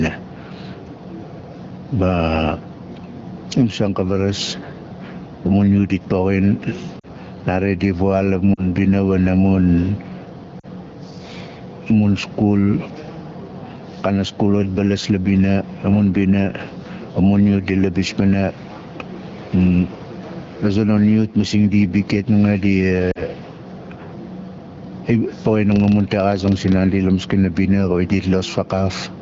m muntexaazing sinaandi la mas kana bing xawit dit los fakaaf